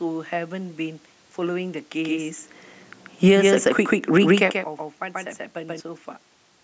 who haven't been following the case here's a quick recap of what's happened so far